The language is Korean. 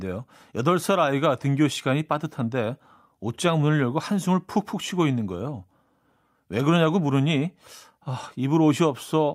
8살 아이가 등교 시간이 빠듯한데 옷장 문을 열고 한숨을 푹푹 쉬고 있는 거예요. 왜 그러냐고 물으니 아, 입을 옷이 없어